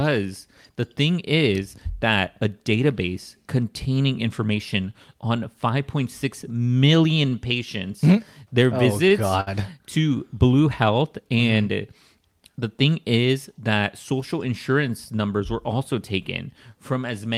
because the thing is that a database containing information on 5.6 million patients, mm-hmm. their oh, visits God. to Blue Health and. Mm-hmm the thing is that social insurance numbers were also taken from as